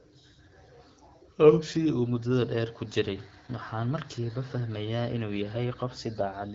hawshii uu muddada dheer ku jiray. Waxaan markiiba fahmayaa inuu yahay qof si daacadnimo